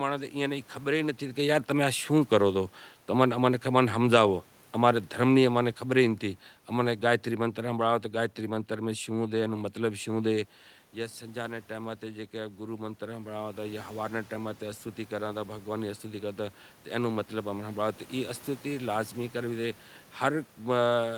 مانڑاں نی ای خبر ای نتھی تناں شوں کرنوو تو، اماں ناں بھی ہمزائو، اماں ناں گائتری منتر ہمزائو کہ گائتری منتر شوں سے ای رو مطلب شوں سے یا سجاں ٹیماں ماتھے منتر ہنبھڑائو ای استتوی لازمی کرنوی سے ہر